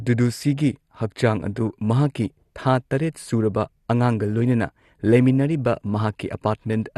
ꯗꯨꯗꯨꯁꯤꯒꯤ ꯍꯛꯆꯥꯡ ꯑꯗꯨ ꯃꯍꯥꯛꯀꯤ ꯊꯥ ꯇꯔꯦꯠ ꯁꯨꯔꯕ ꯑꯉꯥꯡꯒ ꯂꯣꯏꯅꯅ ꯂꯩꯃꯤꯟꯅꯔꯤꯕ ꯃꯍꯥꯛꯀꯤ ꯑꯄꯥꯔꯠꯃꯦꯟꯠ